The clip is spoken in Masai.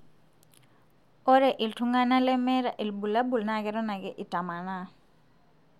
ore iltunganaa lemetaa ilbulabul na keton ake itamanaa.